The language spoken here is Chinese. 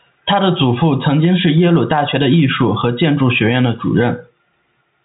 她的祖父曾经是耶鲁大学的艺术和建筑学院的主任。